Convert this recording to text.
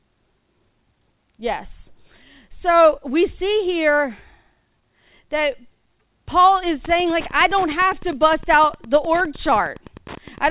Yes. So we see here that Paul is saying, like, I don't have to bust out the org chart. I don't have